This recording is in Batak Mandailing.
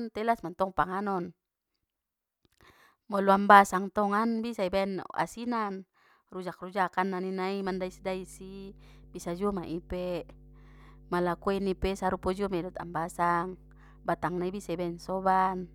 jelas mantong kan panganon, molo ambasang tongan bisa ibaen asinan rujak-rujakan na ninnai mandais-daisi bisa juo ma ipe, mala kuweni pe sarupo juo mei dot ambasang batang nai bisa ibaen soban.